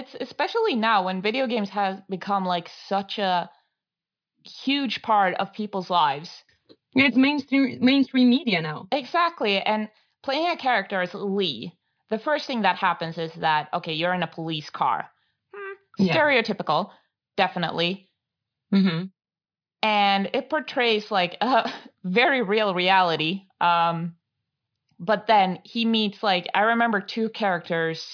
it's especially now when video games has become like such a huge part of people's lives. It's mainstream mainstream media now. Exactly. And playing a character as Lee, the first thing that happens is that okay, you're in a police car. Hmm. Stereotypical, yeah. definitely. hmm and it portrays like a very real reality. Um, but then he meets like I remember two characters,